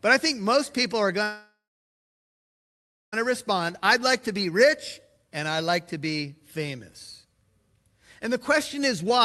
But I think most people are going to respond I'd like to be rich and I like to be famous. And the question is why?